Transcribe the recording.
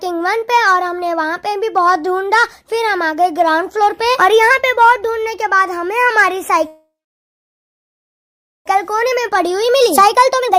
parking one पे और हमने वहाँ पे भी बहुत ढूंढा फिर हम आ गए ग्राउंड फ्लोर पे और यहाँ पे बहुत ढूंढने के बाद हमें हमारी साइकिल कोने में पड़ी हुई मिली साइकिल तो मिल गई